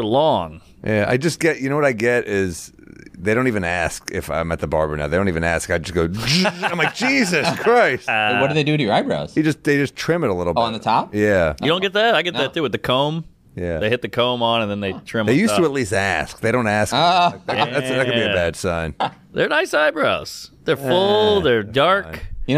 long. Yeah, I just get. You know what I get is they don't even ask if I'm at the barber now. They don't even ask. I just go. I'm like Jesus Christ. Uh, what do uh, they do to your eyebrows? You just they just trim it a little oh, bit on the top. Yeah. You don't get that. I get no. that too with the comb. Yeah. They hit the comb on and then they trim. They used up. to at least ask. They don't ask. Uh, that, yeah. that could be a bad sign. They're nice eyebrows. They're full. Uh, they're dark. Fine. You know